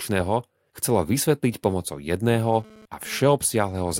evolučného, chcelo vysvetliť pomocou jedného a všeobsiahleho